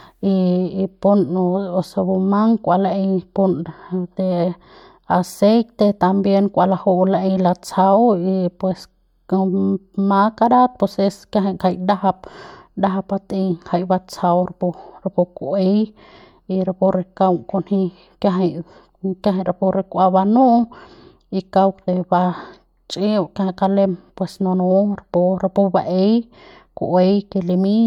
Y y pun de o se bumang kua laei pun pun de aceite también kua laju'u laei latsjau y pues kauk ma karat pus es kiajai ngjai ndajap ndajap batei jai batsjau rapu rapu ku'uei y rapu re kaung kunji kiajai kiajai rapu re kua banu'u y kauk eba chiuk y kauk lem pues nunu rapu rapu baei ku'uei ke limiñ